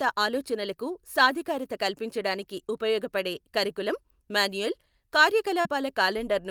ఆలోచనలకు సాధికారత కల్పించడానికి ఉపయోగపడే కరికులమ్, మాన్యువల్, కార్యకలాపాల కాలండర్ను